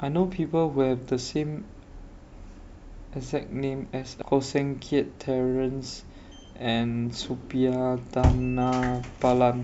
I know People Who Have The same exact name as Koh Seng Kiat Terence and Suppiah Dhanabalan